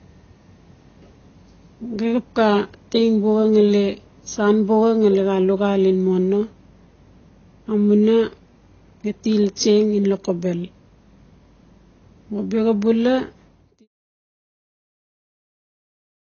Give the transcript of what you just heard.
Gexap ka teng buxa ngali san buxa ngali xal luxal in mono amuina di til in lokobel. O biaxa bula tino in lokobel siin abia